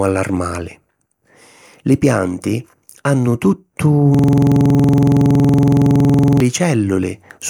a l'armali. Li pianti hannu tuttu un li cèlluli